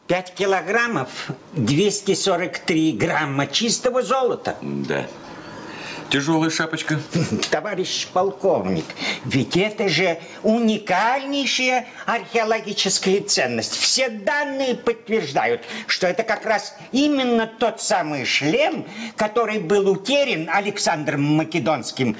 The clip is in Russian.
5 килограммов, 243 грамма чистого золота. Да. Тяжелая шапочка. Товарищ полковник, ведь это же уникальнейшая археологическая ценность. Все данные подтверждают, что это как раз именно тот самый шлем, который был утерян Александром Македонским